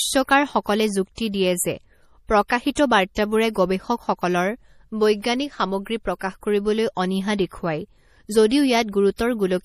ভাষ্যকাৰসকলে যুক্তি দিয়ে যে প্ৰকাশিত বাৰ্তাবোৰে গৱেষকসকলৰ বৈজ্ঞানিক সামগ্ৰী প্ৰকাশ কৰিবলৈ অনীহা দেখুৱায়, যদিও ইয়াত গুৰুতৰ